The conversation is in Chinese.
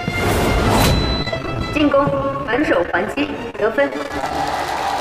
进攻，反手还击，得分。